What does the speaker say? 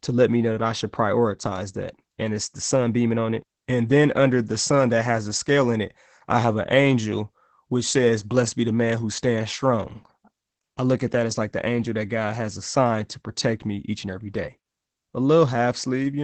to let me know that I should prioritize that. And it's the sun beaming on it. And then under the sun that has a scale in it, I have an angel which says, Blessed be the man who stands strong. I look at that as like the angel that God has assigned to protect me each and every day. A little half sleeve, you